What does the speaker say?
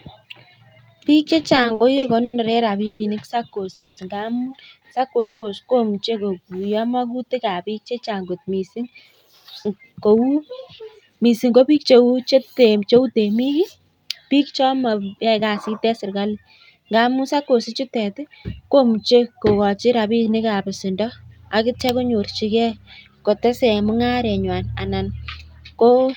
bik chechang (saccos) amuu imuchi kokuyoo makutik ab bik chechang missing kou bik cheu temik ak bik chemae kasit serkalit sikotesee mungaret anan